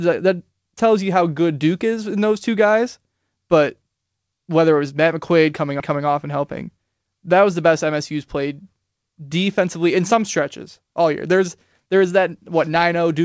that tells you how good Duke is in those two guys, but whether it was Matt McQuaid coming coming off and helping, that was the best MSU's played defensively in some stretches all year. There's there was that what 9-0